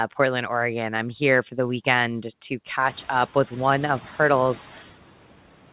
Portland, Oregon. I'm here for the weekend to catch up with one of Hurdle's